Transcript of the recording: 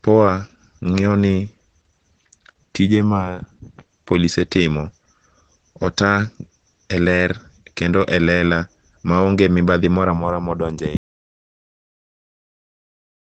IPOA ngi'yo ni tije ma polise timo ota e ler kendo e lela maonge mibathi mora mora ma odonjo e Marang'wen